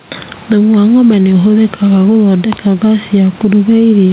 Thumu wa ng'ombe nĩ ũhũthĩkaga gũthondeka ngasi ya kũruga irio.